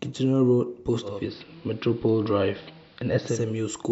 Kitchener Road Post Office Metropole Drive and S M U School